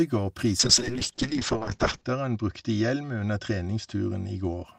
Ødegård priser seg lykkelig for at datteren brukte hjelm under treningsturen i går.